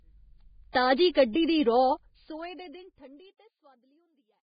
ताजी कड्ढी दी रौह् सोहे दे दिन ठंडी ते सोआदली होंदी ऐ।